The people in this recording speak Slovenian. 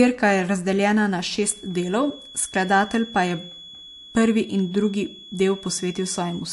Zbirka je razdeljena na šest delov, skladatelj pa je prvi in drugi del posvetil svojemu